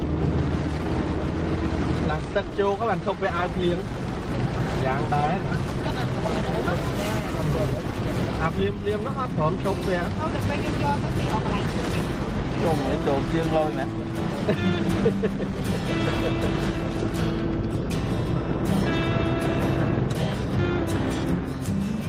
ទឹកជោកបានឈប់វាអាវភ្លៀងយ៉ាងដែរអាភ្លៀងភ្លៀងនោះអត់ព្រមឈប់វាអូដល់ពេលយើងយកទៅទីអស់កន្លែងជុំជុំជើងលយមែន